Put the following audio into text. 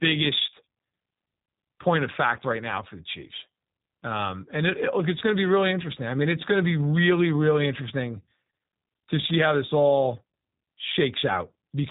biggest point of fact right now for the Chiefs. Um, and it, it, it's going to be really interesting. I mean, it's going to be really, really interesting to see how this all shakes out